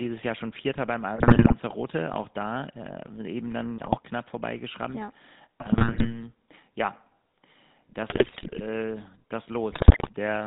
dieses Jahr schon Vierter beim Ironman Lanzarote, auch da äh, eben dann auch knapp vorbeigeschrammt. Ja, ähm, ja das ist äh, das Los der